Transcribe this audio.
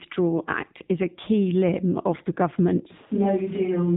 Withdrawal Act is a key limb of the government's no deal